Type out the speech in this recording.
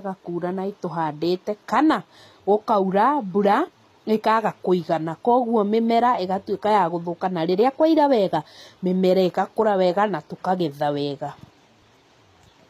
kura na nĩ tũhandĩte kana gũkaura mbura ĩkaga kũigana. Koguo mĩmera ĩgatuĩka ya gũthũka na rĩrĩa kwaira wega mĩmera ĩgakũra wega na tũkagetha wega.